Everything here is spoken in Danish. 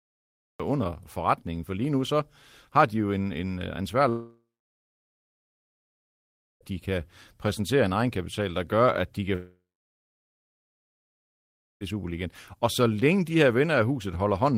øh, under forretningen. For lige nu så har de jo en, en øh, ansvarlig de kan præsentere en egenkapital, der gør, at de kan i Superligaen. Og så længe de her venner af huset holder hånden